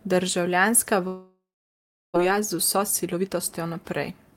Državljanska divja z vso silovitostjo naprej.